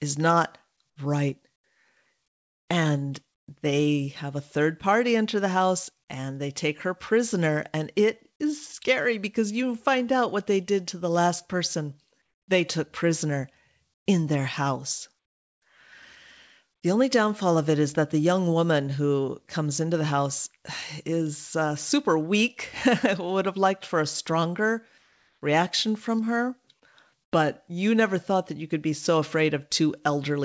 is not right. And they have a third party enter the house and they take her prisoner, and it is scary because you find out what they did to the last person they took prisoner in their house. The only downfall of it is that the young woman who comes into the house is uh, super weak. Would have liked for a stronger reaction from her, but you never thought that you could be so afraid of two elderly